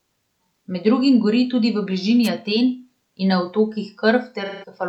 Med drugim gori tudi v bližini Aten in na otokih Krf ter